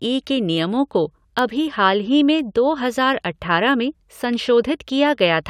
ई के नियमों को अभी हाल ही में दो हजार अठारह में संशोधित किया गया